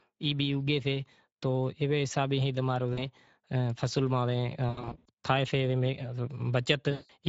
ای بھی اوگے سے ایوے حساب تھی ای بھی امارو فصل تھائیشے بچت ای